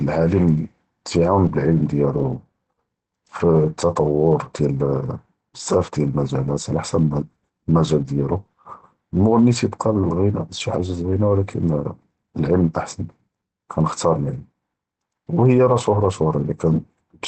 אלעאלם תאיעאונ באלעלם דיאלו פאתטוור דיאל בזאף דיאל אלמג'אלאת עלא חסאב אלמג'אל דיאלו, אלמגני תיבקא ללמגרב שי حاجة זווינה ולכין לללא, אלעעלם אחלסן כאנכתאר אלעעלם, והי רא סורה סורה, לי